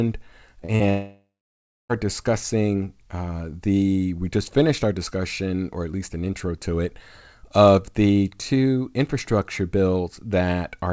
And are discussing uh, the, we just finished our discussion, or at least an intro to it, of the two infrastructure bills that are